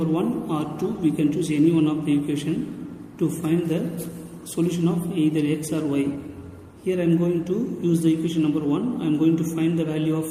1 or 2 we can choose any one of the equation to find the solution of either x or y. Here I am going to use the equation number 1. I am going to find the value